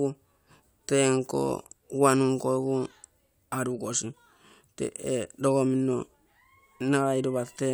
egu, tenko wanu nko egu arugosi. Tee logomino, nagai ropa